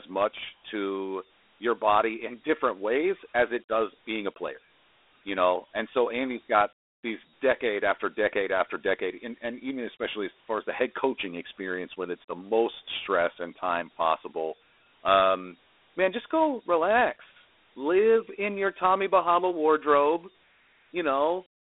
much to your body in different ways as it does being a player. You know, and so Andy's got these decade after decade after decade, and, and even especially as far as the head coaching experience when it's the most stress and time possible. Um, man, just go relax. Live in your Tommy Bahama wardrobe you know,